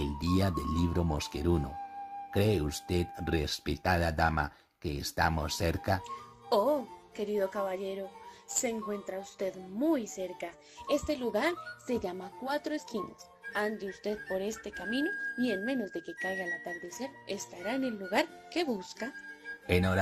el día del libro mosqueruno. ¿Cree usted, respetada dama, que estamos cerca? Oh, querido caballero, se encuentra usted muy cerca. Este lugar se llama Cuatro Esquinas. Ande usted por este camino y en menos de que caiga el atardecer estará en el lugar que busca.